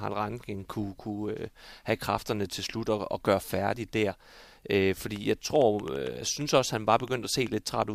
han Ranking kunne, kunne øh, have kræfterne til slut og, og gøre færdig der. Øh, fordi jeg tror, øh, jeg synes også, at han bare begyndte at se lidt træt